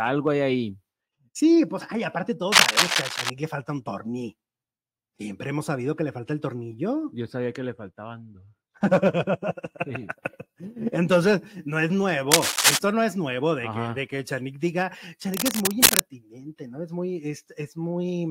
Algo hay ahí. Sí, pues, ay, aparte todos sabemos que a Chanik le falta un tornillo. Siempre hemos sabido que le falta el tornillo. Yo sabía que le faltaban dos. Entonces, no es nuevo, esto no es nuevo de que, de que Chanik diga, Chanik es muy impertinente, ¿no? Es muy, es, es muy